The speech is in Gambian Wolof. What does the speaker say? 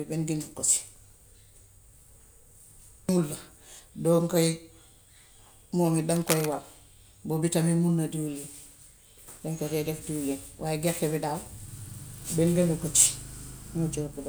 benn gënu ko si. Uul la, doo koy, moom it daŋ koy wal. Boobi tamit mun na diwlin. Daŋ ko dee def diwlin. Waaye gerte bi daal, benn gënu ko ci. Moo ci ëpp